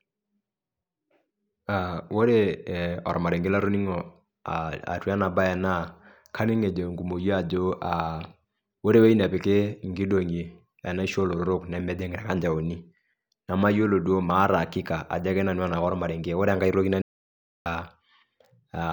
Aaa ore ee olmarenge latoning'o aa atua ena bae naa kaning' ejo enkumoi ajo aa ore ewei nepiki inkidong'i enaisho oolotorok nemejing' ilkanjaoni, nemaolo duo maata akika ajo ake nanu tenaa olmarenge ore enkae toki naning' aa